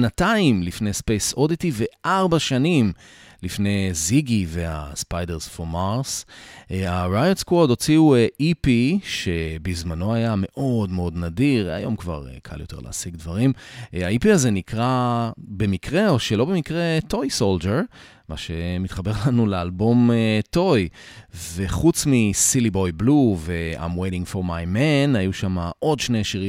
שנתיים לפני Space Oddity וארבע שנים. לפני זיגי והספיידרס פור מרס. הריוט סקוואד הוציאו איפי, אה, e שבזמנו היה מאוד מאוד נדיר, היום כבר אה, קל יותר להשיג דברים. האיפי אה, הזה נקרא במקרה או שלא במקרה טוי סולג'ר. מה שמתחבר לנו לאלבום אה, טוי. Uh, וחוץ מסילי בוי בלו ו-I'm waiting for my man, היו שם עוד שני שירים